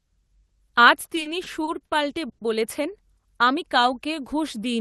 আজ তিনি সুর পাল্টে বলেছেন, আমি কাউকে ঘুষ